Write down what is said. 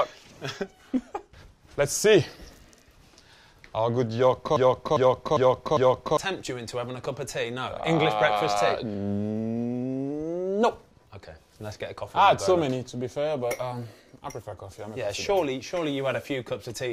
Let's see how good your coffee tempt you into having a cup of tea? No. Uh, English breakfast tea? let's get a coffee. I had so many, to be fair, but um, I prefer coffee. I'm yeah, coffee surely, guy. surely you had a few cups of teas